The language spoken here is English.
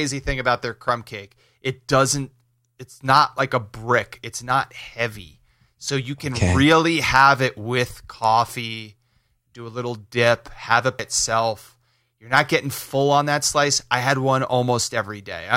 thing about their crumb cake. It doesn't. It's not like a brick. It's not heavy. So you can okay. really have it with coffee. Do a little dip. Have it itself. You're not getting full on that slice. I had one almost every day.